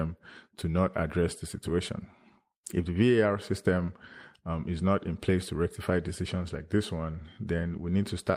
to not address the situation. If the VAR system um, is not in place to rectify decisions like this one, then we need to start